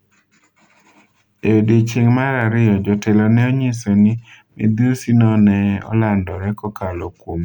E odiechieng' mar ariyo, jotelo ne onyiso ni midhusi no ne olandore kokalo kuom